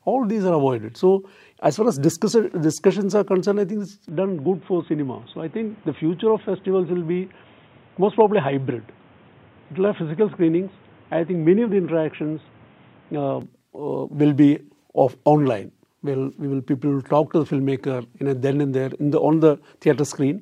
All these are avoided. So as far as discuss, discussions are concerned, I think it's done good for cinema. So I think the future of festivals will be most probably hybrid. It will have physical screenings. I think many of the interactions uh, uh, will be off online. we will people will talk to the filmmaker you know, then and there in the on the theater screen.